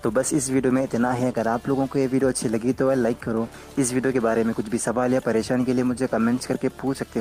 तो बस इस वीडियो में इतना है अगर आप लोगों को ये वीडियो अच्छी लगी तो लाइक करो इस वीडियो के बारे में कुछ भी सवाल या परेशान के लिए मुझे कमेंट्स करके पूछ सकते